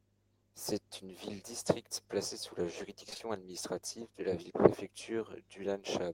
C'est une ville-district placée sous la juridiction administrative de la ville-préfecture d'Ulaan Chab.